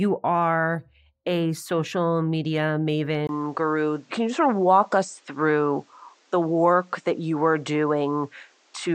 you are a social media maven guru. Can you sort of walk us through the work that you were doing to